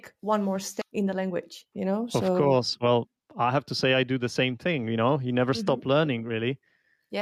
one more step in the language, you know? So... Of course. Well, I have to say I do the same thing, you know. You never mm-hmm. stop learning really.